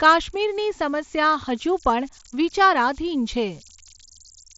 કાશ્મીરની સમસ્યા હજુ પણ વિચારાધીન છે.